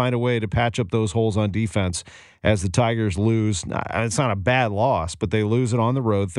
find a way to patch up those holes on defense as the Tigers lose. It's not a bad loss, but they lose it on the road